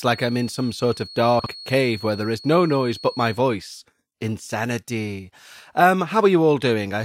like I'm in some sort of dark cave where there is no noise but my voice insanity. Um, how are you all doing? I